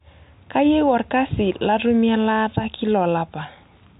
Kyieu olkasi latumie elaata kila olapa.